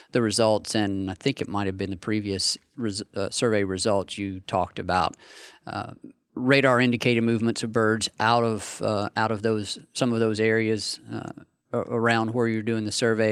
the results. And I think it might have been the previous res, uh, survey results you talked about. Uh, radar indicated movements of birds out of uh, out of those some of those areas uh, around where you're doing the surveys,